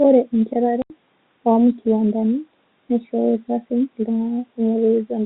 Ore enchetare oo mkiwandani neisho irkasin iltung'ana kumok le Uganda